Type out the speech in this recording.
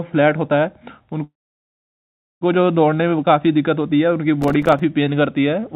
flat होता है उनको जो दौड़ने में काफ़ी दिक्कत होती है उनकी बॉडी काफ़ी पेन करती है